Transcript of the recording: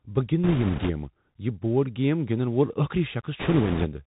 بہٕ گِندٕ نہٕ یِہ گیم۔ یہ بورڈ گیم گنٛدن وول آخری شخص چھ نہٕ وۄنۍ زندٕ۔